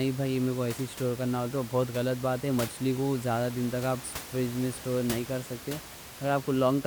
بھائی، مچھلی کو زیادہ دن تک آپ فریج میں اسٹور نہیں کر سکتے۔ اگر آپ کو لانگ